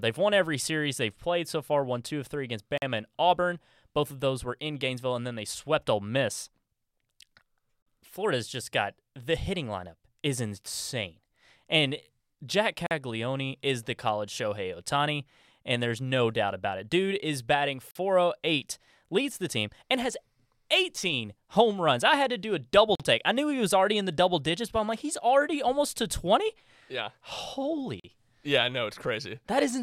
they've won every series they've played so far, won two of three against Bama and Auburn. Both of those were in Gainesville, and then they swept Ole Miss. Florida's just got the hitting lineup is insane. And Jac Caglianone is the college Shohei Ohtani, and there's no doubt about it. Dude is batting 408, leads the team, and has 18 home runs. I had to do a double take. I knew he was already in the double digits, but I'm like, he's already almost to 20? Yeah. Holy yeah, I know it's crazy. That is